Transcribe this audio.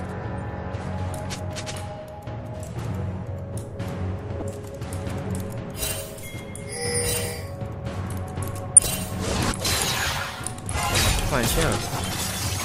这样，